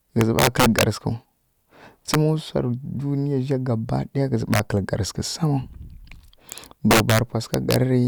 ghǝzǝ mba kǝl gari swaghu tsǝm swari duniya zhǝ mbǝ kǝl gari swaghu so duw bari pa swagha gari